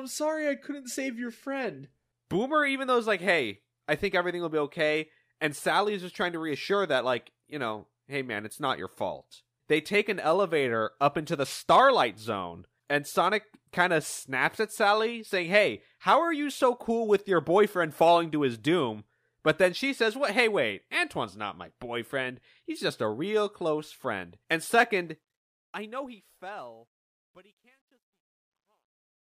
sorry I couldn't save your friend. Boomer, even though, is like, Hey, I think everything will be okay. And Sally is just trying to reassure that, like, you know, hey man, it's not your fault. They take an elevator up into the Starlight Zone, and Sonic kind of snaps at Sally, saying, Hey, how are you so cool with your boyfriend falling to his doom? But then she says, What? Well, hey, wait, Antoine's not my boyfriend. He's just a real close friend. And second, I know he fell, but he can't just be gone.